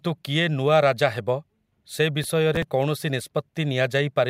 କିଏ ନୂଆ ରାଜା ହେବ, ସେ ବିଷୟରେ କୌଣସି ନିଷ୍ପତ୍ତି ନିଆଯାଇପାରିଲା